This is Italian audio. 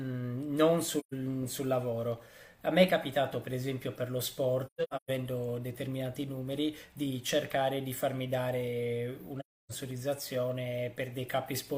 mm, non sul, sul lavoro. A me è capitato, per esempio, per lo sport, avendo determinati numeri, di cercare di farmi dare una sponsorizzazione per dei capi